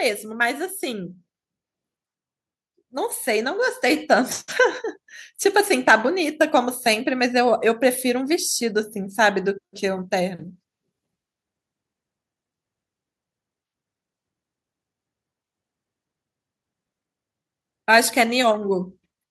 mesmo, mas assim, não sei, não gostei tanto. Tipo assim, tá bonita como sempre, mas eu, eu prefiro um vestido assim, sabe, do que um terno. Eu acho que é Nyong'o,